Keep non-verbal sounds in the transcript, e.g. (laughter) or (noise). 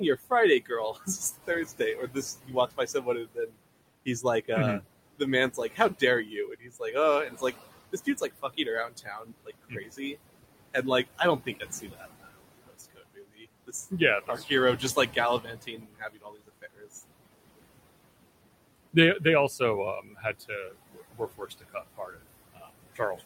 your Friday girl." (laughs) this is Thursday, or this. He walks by someone and then he's like. Uh, mm-hmm the man's like, "How dare you?" and he's like, "Oh," and it's like this dude's like fucking around town like mm-hmm. crazy. Mm-hmm. And like I don't think I'd see that in a postcode movie. This yeah, our hero just like gallivanting and having all these affairs. They they also um, had to were forced to cut part of um, Charles Ruggles'